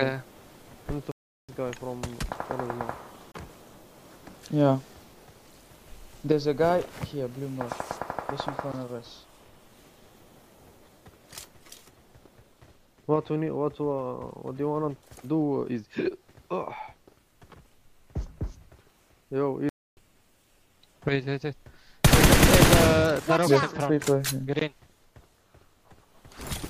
Uh, need to guy from Yeah. There's a guy here, blue map, just in front of us. What we need, what uh, what do you wanna do is. Yo, easy. Wait, wait, wait. The, Green.